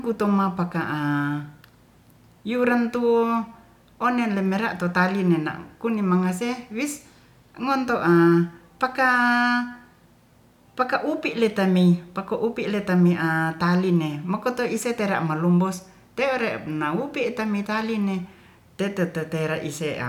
kuto ma'pa ka'a yurantu one'lemerato tutali nena'kuni mangase wis monto'a paka- upi letamei paka upi letameia tali ne makatouise tera malumbos teyore na'u pi tami tali ne teteteire esean